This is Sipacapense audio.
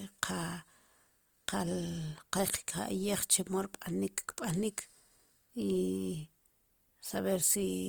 qa qal qa qka'yij chemo rb'anik kb'anik i saber si